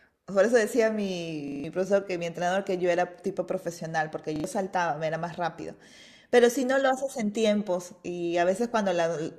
Por eso decía mi, mi profesor que mi entrenador que yo era tipo profesional, porque yo saltaba, me era más rápido. Pero si no lo haces en tiempos, y a veces cuando la